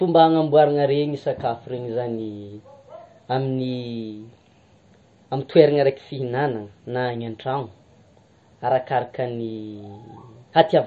fomba hanamboarana reny sakafo reny zany amin'ny amin'ny toerana raiky fihinana na any an-trano arakaraka ny hatiavana